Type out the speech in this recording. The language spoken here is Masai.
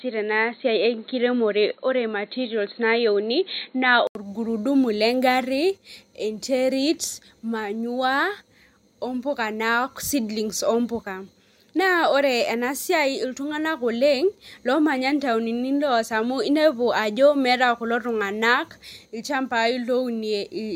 tenasiai enkiremore ore materials nayieuni na orgurudumu lengari enterit, manure ombuka na seedlings ompuka na ore enasiai ltunganak oleng lomanya ntauni loas amu inepu ajo meeta ltunganak lchambai louniie